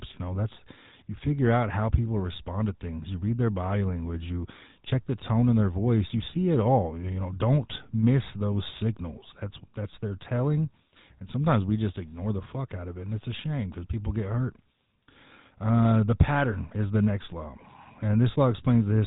You know, that's you figure out how people respond to things. You read their body language. You check the tone in their voice. You see it all. You know, don't miss those signals. That's that's their telling, and sometimes we just ignore the fuck out of it, and it's a shame because people get hurt. Uh, the pattern is the next law. And this law explains the